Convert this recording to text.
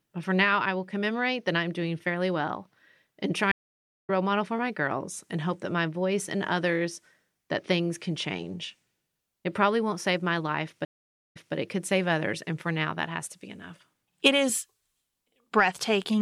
But for now, I will commemorate that I'm doing fairly well and trying role model for my girls and hope that my voice and others that things can change. It probably won't save my life, but it could save others. And for now, that has to be enough. It is breathtaking